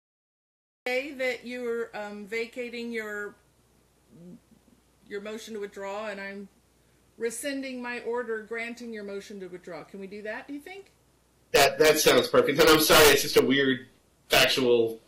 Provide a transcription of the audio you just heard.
today that you're um, vacating your your motion to withdraw, and I'm rescinding my order granting your motion to withdraw. Can we do that? Do you think? That that sounds perfect. And I'm sorry, it's just a weird factual